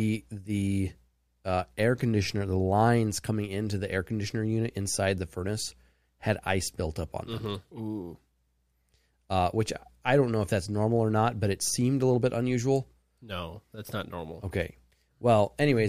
the the uh, air conditioner, the lines coming into the air conditioner unit inside the furnace had ice built up on them. Mm-hmm. Ooh uh, which I don't know if that's normal or not, but it seemed a little bit unusual. No, that's not normal. Okay. Well, anyways,